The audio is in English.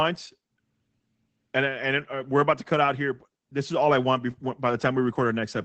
want, and and uh, we're about to cut out here, but this is all I want be- by the time we record our next